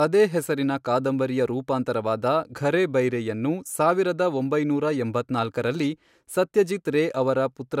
ಅದೇ ಹೆಸರಿನ ಕಾದಂಬರಿಯ ರೂಪಾಂತರವಾದ ಘರೆ ಬೈರೆಯನ್ನು, ಸಾವಿರದ ಒಂಬೈನೂರ ಎಂಬತ್ನಾಲ್ಕರಲ್ಲಿ, ಸತ್ಯಜೀತ್ ರೇ ಅವರ ಪುತ್ರನ